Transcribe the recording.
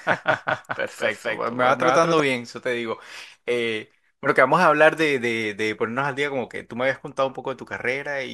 Perfecto. Bueno, Me va tratando bien, eso te digo. Eh, bueno, que vamos a hablar de, de, de ponernos al día, como que tú me habías contado un poco de tu carrera y